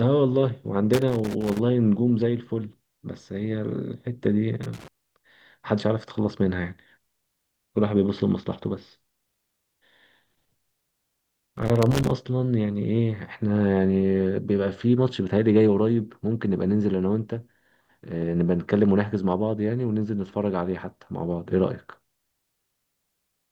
آه والله وعندنا والله نجوم زي الفل بس هي الحتة دي محدش عارف يتخلص منها يعني كل واحد بيبص لمصلحته بس على العموم اصلا يعني ايه احنا يعني بيبقى في ماتش بيتهيألي جاي قريب ممكن نبقى ننزل انا وانت آه، نبقى نتكلم ونحجز مع بعض يعني وننزل نتفرج عليه حتى مع بعض ايه رأيك